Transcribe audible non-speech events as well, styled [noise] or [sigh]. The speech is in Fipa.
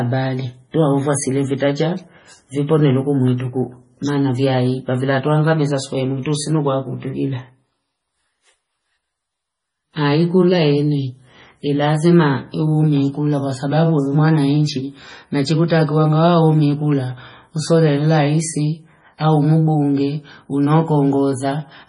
abali, tuwa hufu asile vitaja, vipo niluku mwituku. Maana vya hii, pavila atuanga meza swae mwitu, sinugua kutukila. Haigula eni, ilazima uumikula, kwa sababu [noise] ulimwana inchi. Na chiku taguanga wa uumikula, usole laisi, au mubu unge, unoko ngoza,